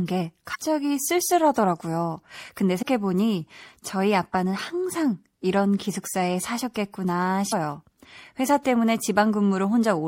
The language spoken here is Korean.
게 갑자기 쓸쓸하더라고요. 근데 생각해보니 저희 아빠는 항상 이런 기숙사에 사셨겠구나 싶어요. 회사 때문에 지방 근무를 혼자 오래